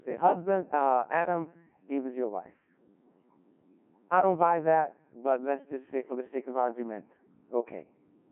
say husband, uh, Adam, Eve is your wife. I don't buy that, but let's just say for the sake of argument, okay.